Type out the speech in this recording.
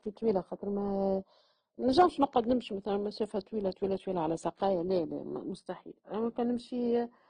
طويلة ، خاطر منجمش نقعد نمشي مثلا مسافات طويلة طويلة على ساقيا لالا مستحيل ، أما كان نمشي